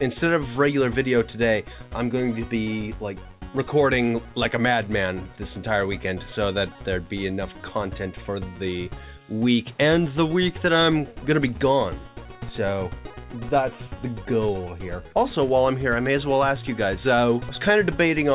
instead of regular video today, I'm going to be like recording like a madman this entire weekend so that there'd be enough content for the week and the week that I'm going to be gone. So that's the goal here. Also, while I'm here, I may as well ask you guys. Uh, I was kind of debating